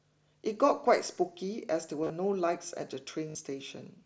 it got quite spooky as there were no lights at the train station